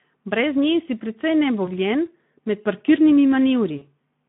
Brez nje si precej nebogljen med parkirnimi manevri!